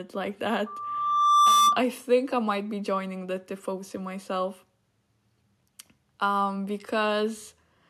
it like that. And I think I might be joining the tifosi myself um, because